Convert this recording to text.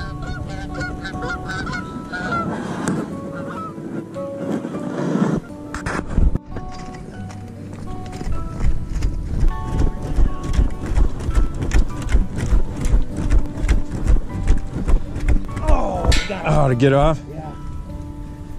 Oh, to get off? Yeah.